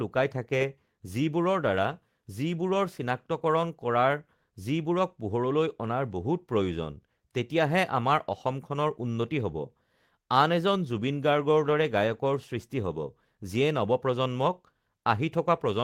লুকাই থাকে যিবোৰৰ দ্ৱাৰা যিবোৰৰ চিনাক্তকৰণ কৰাৰ যিবোৰক পোহৰলৈ অনাৰ বহুত প্ৰয়োজন তেতিয়াহে আমাৰ অসমখনৰ উন্নতি হ'ব আন এজন জুবিন গাৰ্গৰ দৰে গায়কৰ সৃষ্টি হ'ব, যিয়ে নৱপ্ৰজন্মক আহি থকা